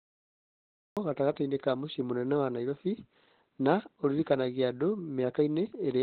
gatagatĩ-inĩ ka mũciĩ mũnene wa Nairobi na ũririkanagia andũ mĩaka-inĩ ĩrĩa